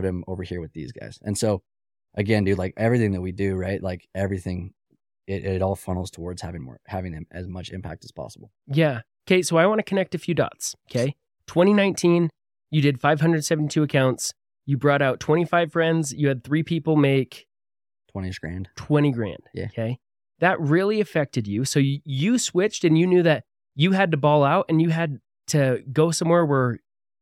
him over here with these guys. And so again, dude, like everything that we do, right? Like everything, it, it all funnels towards having more, having them as much impact as possible. Yeah. Okay. So I want to connect a few dots. Okay. 2019, you did 572 accounts. You brought out 25 friends. You had three people make 20 grand. 20 grand. Yeah. Okay. That really affected you. So you, you switched and you knew that you had to ball out and you had to go somewhere where